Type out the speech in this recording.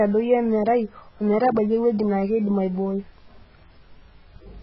keitadoyio emerai ometabaiki ewueji naa keidim aibooi.